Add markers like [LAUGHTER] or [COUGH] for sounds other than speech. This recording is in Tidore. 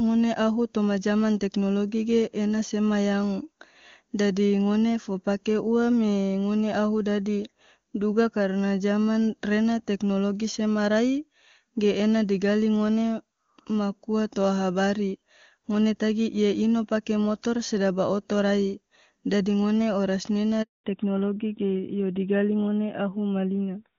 ngone ahu toma zaman teknologi ge ena sema yang, dadi ngone fo pake ua me ngone ahu dadi. duga karna zaman rena teknologi sema rai ge ena digali ngone makuua toa habari, ngone tagi iya ino pake motor sedaba oto rai. dadi ngone oras nena teknologi ge yo digali ngone ahu ma linga. [NOISE]